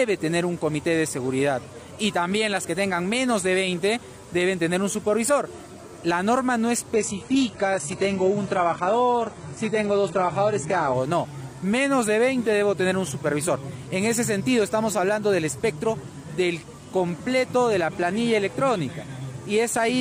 tener un comité de seguridad. Y también las que tengan menos de 20 deben tener un supervisor. La norma no especifica si tengo un trabajador, si tengo dos trabajadores, ¿qué hago? No, menos de 20 debo tener un supervisor. En ese sentido estamos hablando del espectro del completo de la planilla electrónica. Y es ahí